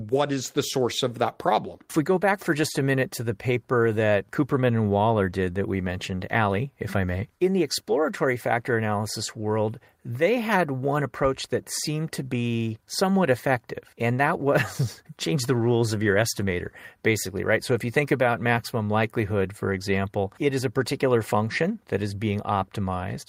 what is the source of that problem. If we go back for just a minute to the paper that Cooperman and Waller did that we mentioned, Allie, if I may, in the exploratory factor analysis world, they had one approach that seemed to be somewhat effective, and that was change the rules of your estimator, basically, right? So if you think about maximum likelihood, for example, it is a particular function that is being optimized.